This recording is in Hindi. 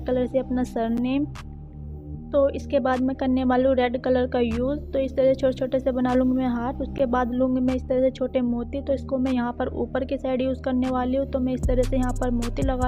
कलर से अपना सर तो इसके बाद मैं करने वाली हूँ रेड कलर का यूज़ तो इस तरह से छोटे छोटे से बना लूँगी मैं हाथ उसके बाद लूँगी मैं इस तरह से छोटे मोती तो इसको मैं यहाँ पर ऊपर की साइड यूज़ करने वाली हूँ तो मैं इस तरह से यहाँ पर मोती लगा